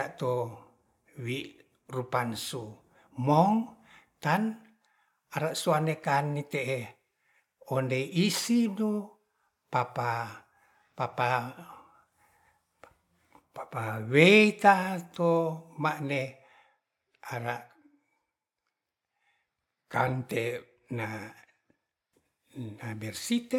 to wi rupansu mong tan are sua'ne kan nike'e ondei isido papa-papa-papa weita to ma'ne ara kante na nabersih